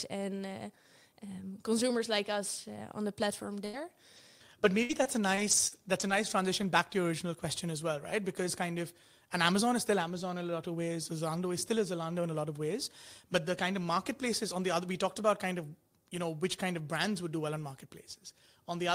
and uh, um, consumers like us uh, on the platform there. But maybe that's a nice that's a nice transition back to your original question as well, right? Because kind of and Amazon is still Amazon in a lot of ways. Zalando is still a Zalando in a lot of ways, but the kind of marketplaces on the other we talked about kind of you know which kind of brands would do well on marketplaces on the